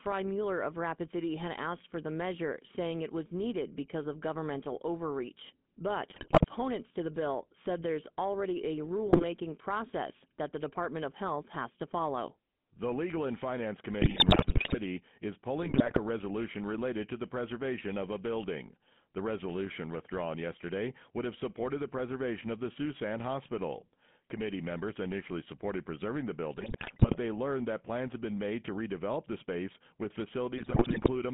Frye-Mueller of Rapid City had asked for the measure, saying it was needed because of governmental overreach. But opponents to the bill said there's already a rule making process that the Department of Health has to follow. The Legal and Finance Committee in Rapid City is pulling back a resolution related to the preservation of a building. The resolution withdrawn yesterday would have supported the preservation of the Sioux San Hospital. Committee members initially supported preserving the building, but they learned that plans had been made to redevelop the space with facilities that would include a